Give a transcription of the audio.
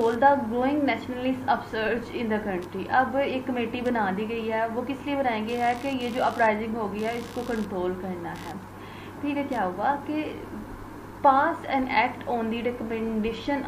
the growing nationalist upsurge in the country अब एक committee बना दी गई है वो किस लिए बनाएंगे है कि ये जो अपराइजिंग हो गई है इसको कंट्रोल करना है ठीक है क्या हुआ कि pass an act on the recommendation